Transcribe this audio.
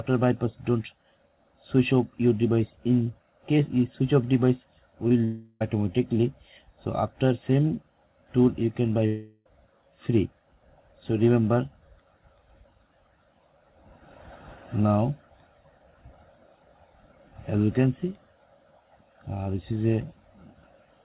after bypass don't switch off your device in case you switch off device will automatically so after same tool you can bypass free so remember now as you can see uh, this is a